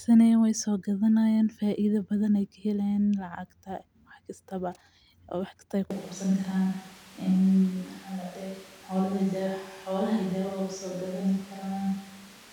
geysanayan way so gadhanayan faidha badana ay kahelayan lacagta wax kastaba ay kugabsani karaaan xoolaha ay dawa ugu sogadahani karan